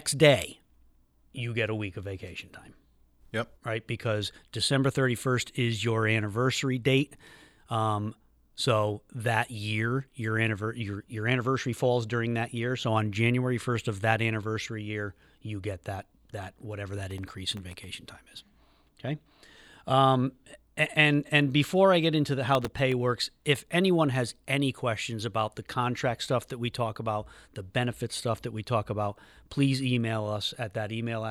day you get a week of vacation time. Yep. Right? Because December 31st is your anniversary date. Um, so that year, your, anniver- your, your anniversary falls during that year. So on January 1st of that anniversary year, you get that, that whatever that increase in vacation time is. Okay. Um, and and before I get into the how the pay works, if anyone has any questions about the contract stuff that we talk about, the benefit stuff that we talk about, please email us at that email